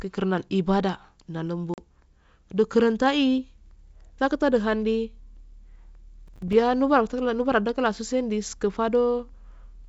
puclar ndal ibada nandombbo ndu kuratai tatuduhar ndee biya dwanso sende ikufadoo